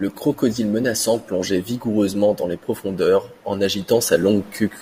Le crocodile menaçant plongeait vigoureusement dans les profondeurs en agitant sa longue queue